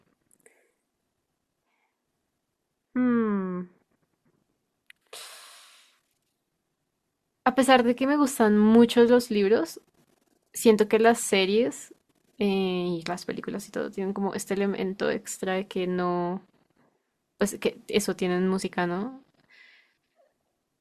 hmm, A pesar de que me gustan mucho los libros, siento que las series eh, y las películas y todo tienen como este elemento extra de que no, pues que eso tienen música, ¿no?